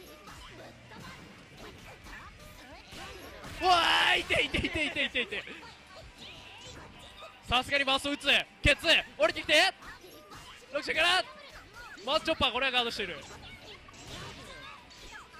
うわーいていていていていていてさすがにマスを打つケツ降りてきて6者からマスチョッパーこれはガードしてる